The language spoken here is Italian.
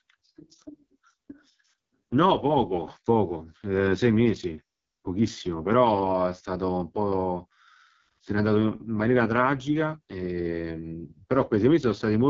No, poco, poco, eh, sei mesi, pochissimo, però è stato un po'... se n'è andato in maniera tragica, ehm, però quei sei mesi sono stati